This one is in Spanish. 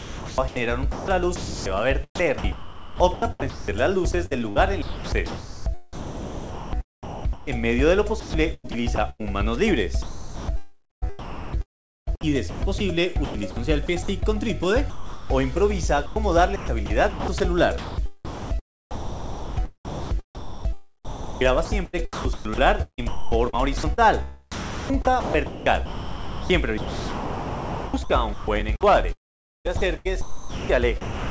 eso va a generar un contraluz y se va a ver terrible. Opta por encender las luces del lugar en el que estés. En medio de lo posible, utiliza un manos libres y de ser posible utiliza un selfie stick con trípode o improvisa cómo darle estabilidad a tu celular. Graba siempre con tu celular en forma horizontal, nunca vertical, siempre horizontal. Busca un buen encuadre, no te acerques ni te alejes